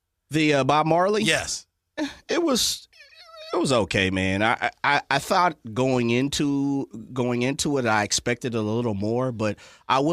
The uh, Bob Marley. Yes. It was it was okay, man. I, I, I thought going into going into it, I expected a little more, but I will